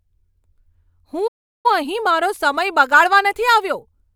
હું અહીં મારો સમય બગાડવા નથી આવ્યો!